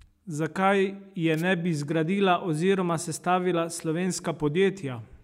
Zakaj je ne bi zgradila oziroma sestavila slovenska podjetja?